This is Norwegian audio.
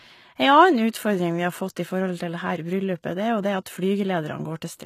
Ei annen utfordring vi har fått i forhold til det her bryllupet, det er jo det at flygelederne går til